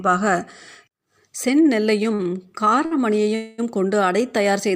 முன்பாக சென் நெல்லையும் காரமணியையும் கொண்டு அடை தயார்